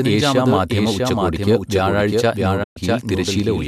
പതിനഞ്ചാമത് Asia മാധ്യമ ഉച്ചകോടിക്ക് വ്യാഴാഴ്ച ന്യുഡല്ഹിയില് തിരശ്ശീല